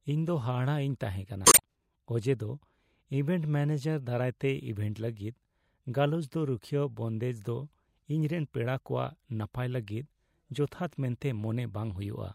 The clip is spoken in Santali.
ᱤᱧ ᱫᱚ ᱦᱟᱦᱟᱲᱟᱜ ᱤᱧ ᱛᱟᱦᱮᱸ ᱠᱟᱱᱟ ᱚᱡᱮᱫᱚ ᱤᱵᱷᱮᱱᱴ ᱢᱮᱹᱱᱮᱡᱟᱨ ᱫᱟᱨᱟᱭᱛᱮ ᱤᱵᱷᱮᱱᱴ ᱞᱟᱹᱜᱤᱫ ᱜᱟᱞᱚᱪ ᱫᱚ ᱨᱩᱠᱷᱤᱭᱟᱹ ᱵᱚᱱᱫᱮᱡ ᱫᱚ ᱤᱧ ᱨᱮᱱ ᱯᱮᱲᱟ ᱠᱚᱣᱟᱜ ᱱᱟᱯᱟᱭ ᱞᱟᱹᱜᱤᱫ ᱡᱚᱛᱷᱟᱛ ᱢᱮᱱᱛᱮ ᱢᱚᱱᱮ ᱵᱟᱝ ᱦᱩᱭᱩᱜᱼᱟ ᱾